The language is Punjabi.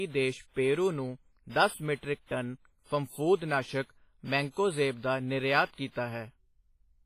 ਦੇਸ਼ ਪੇਰੂ ਨੂੰ ਦਸ ਮੀਟ੍ਰਿਕ ਟਨ ਫਫੂੰਦ ਨਾਸ਼ਕ ਮੈਂਕੋਜ਼ੇਬ ਦਾ ਨਿਰਯਾਤ ਕੀਤਾ ਹੈ।